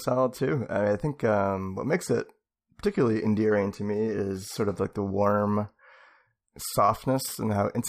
solid too. I, I think um, what makes it particularly endearing to me is sort of like the warm softness and how